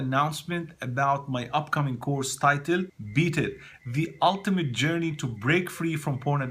announcement about my upcoming course titled Beat It The Ultimate Journey to Break Free from Porn